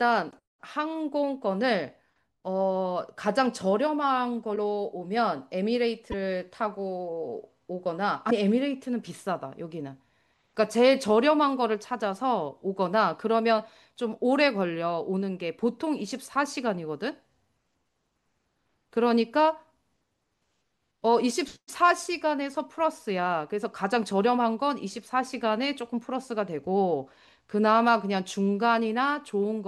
일단 항공권을 어, 가장 저렴한 걸로 오면 에미레이트를 타고 오거나 아니 에미레이트는 비싸다 여기는. 그러니까 제일 저렴한 거를 찾아서 오거나 그러면 좀 오래 걸려 오는 게 보통 24시간이거든. 그러니까 어, 24시간에서 플러스야. 그래서 가장 저렴한 건 24시간에 조금 플러스가 되고, 그나마 그냥 중간이나 좋은